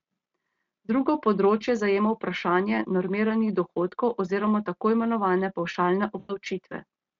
Drugo področje zajema vprašanje normiranih dohodkov oziroma tako imenovane pavšalne obdavčitve.